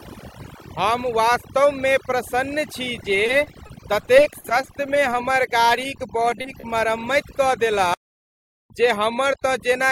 हम वास्तव में प्रसन्न छी जे ततेक सस्त मे हमार गाड़ीक बॉडी क मरम्मैत क देलक जे हमर तँ जेना